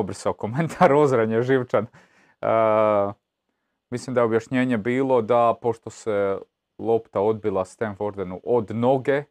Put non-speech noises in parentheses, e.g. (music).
obrisao komentar, (laughs) Ozren je živčan. E, mislim da je objašnjenje bilo da, pošto se lopta odbila Stanfordenu od noge,